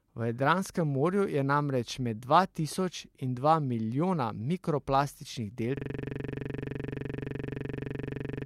V Jadranskem morju je namreč med dva tisoč in dva milijona mikroplastičnih delcev